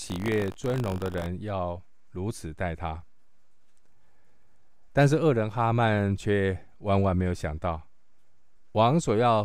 喜悦尊荣的人要如此待他。但是恶人哈曼却万万没有想到，王所要